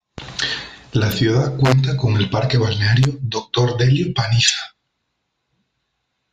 La ciudad cuenta con el parque balneario "Doctor Delio Panizza".